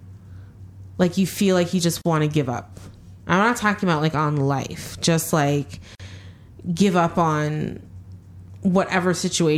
like you feel like you just want to give up. I'm not talking about like on life, just like give up on whatever situation